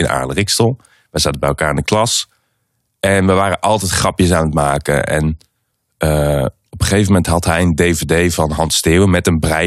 in Aarle Rikstel. We zaten bij elkaar in de klas. En we waren altijd grapjes aan het maken. En eh, op een gegeven moment had hij een DVD van Hans Steeuwen met een